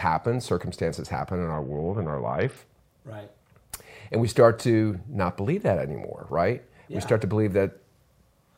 happen, circumstances happen in our world, in our life. Right. And we start to not believe that anymore, right? Yeah. We start to believe that